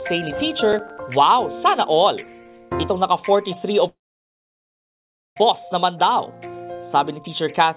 say ni teacher, wow, sana all. Itong naka 43 over boss naman daw. Sabi ni Teacher Cathy,